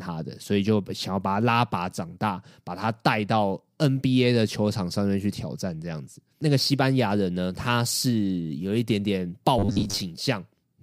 他的，所以就想要把他拉拔长大，把他带到 NBA 的球场上面去挑战这样子。那个西班牙人呢，他是有一点点暴力倾向，